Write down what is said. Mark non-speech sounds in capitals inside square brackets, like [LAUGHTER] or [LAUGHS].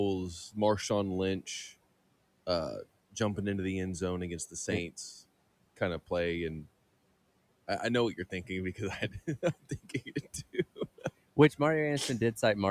tackles, Marshawn Lynch, uh, jumping into the end zone against the Saints kind of play and I, know what you're thinking because [LAUGHS] I, am thinking it too. [LAUGHS] Which Mario Anderson did cite